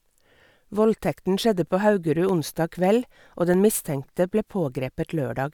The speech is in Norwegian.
Voldtekten skjedde på Haugerud onsdag kveld, og den mistenkte ble pågrepet lørdag.